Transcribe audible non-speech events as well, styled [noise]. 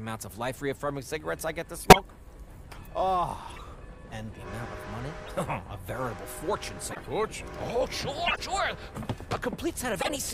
amounts of life-reaffirming cigarettes I get to smoke. Oh... And the amount of money? [laughs] a veritable fortune, sir. Fortune? Oh, sure, sure. A complete set of any